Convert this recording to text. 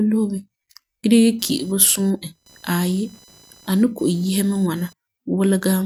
lusɛ bini dikɛ ki'ibɔ suɛ e ayi,a ni kɔ'ɔm yese mɛ ŋwana wulegam.